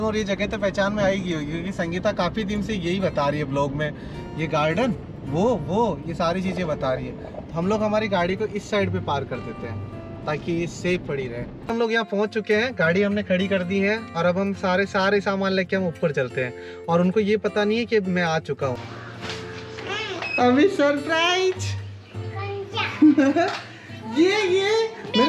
और ये जगह तो पहचान में आएगी होगी क्योंकि संगीता काफ़ी दिन से यही बता रही है ब्लॉग में ये गार्डन वो वो ये सारी चीज़ें बता रही है तो हम लोग हमारी गाड़ी को इस साइड पे पार कर देते हैं ताकि ये सेफ पड़ी रहे हम लोग यहाँ पहुँच चुके हैं गाड़ी हमने खड़ी कर दी है और अब हम सारे सारे सामान लेके हम ऊपर चलते हैं और उनको ये पता नहीं है कि मैं आ चुका हूँ अभी सरप्राइज ये ये मेरे